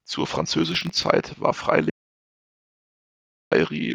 Zur französischen Zeit war Freilingen Mairie